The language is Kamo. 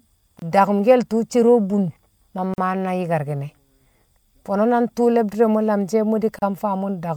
dakṵmke̱l tṵṵ cere bun ma mmaa na nyi̱ karki̱n e̱ mi̱ ndakṵm